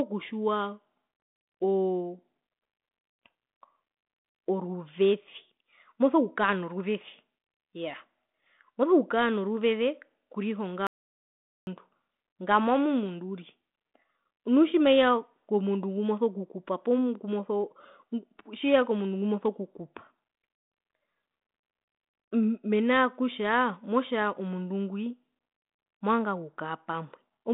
kutjiwa oo oruveze moso kukaa noruveze moso kukaa noruveze okurihonga yomundu kangamwa omundu uriri nu tjimeya komundu ngumoso kukupa poo ngumoso poo tjiweya komundu kukupa mena kutja motja o mundu ngwi movanga okukaa pamwe